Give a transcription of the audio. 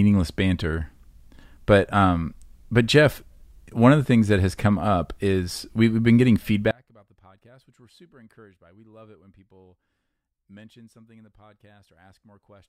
meaningless banter, but um, but Jeff, one of the things that has come up is we've been getting feedback about the podcast, which we're super encouraged by. We love it when people mention something in the podcast or ask more